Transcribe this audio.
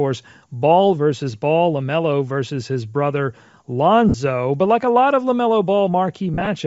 course, ball versus ball, LaMelo versus his brother Lonzo. But like a lot of LaMelo Ball marquee matchups